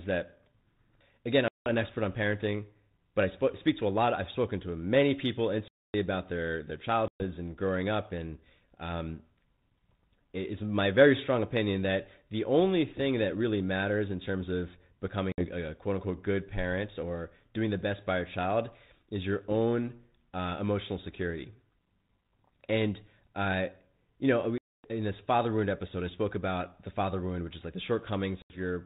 is that, again, I'm an expert on parenting, but I sp- speak to a lot. I've spoken to many people intimately about their their childhoods and growing up, and um, it's my very strong opinion that the only thing that really matters in terms of becoming a, a quote unquote good parent or doing the best by your child is your own uh, emotional security, and uh, you know, we, in this father wound episode, I spoke about the father wound, which is like the shortcomings your